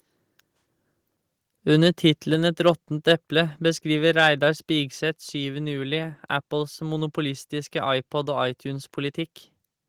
Under tittelen «Et råttent eple» beskriver Reidar Spigseth 7. juli Apples monopolistiske iPod- og iTunes-politikk.